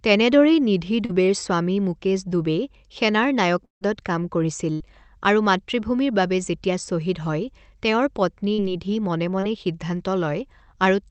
তেনেদৰেই নিধি দুবেৰ স্বামী মুকেশ দুবে সেনাৰ নায়ক পদত কাম কৰিছিল আৰু মাতৃভূমিৰ বাবে যেতিয়া শ্বহীদ হয়, তেওঁৰ পত্নী নিধি মনে মনে সিদ্ধান্ত লয় আৰু